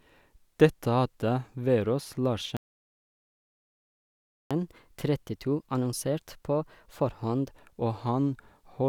Dette hadde Verås Larsen (32) annonsert på forhånd, og han